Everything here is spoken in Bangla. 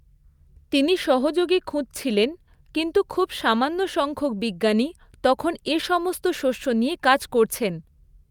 তিনি সহযোগী খুঁজছিলেন, কিন্তু খুব সামান্য সংখ্যক বিজ্ঞানী তখন এসমস্ত শস্য নিয়ে কাজ করছেন।